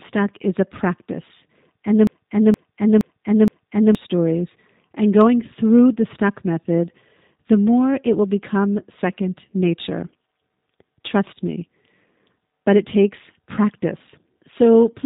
unstuck is a practice. And the stories and going through the stuck method, the more it will become second nature. Trust me. But it takes practice. So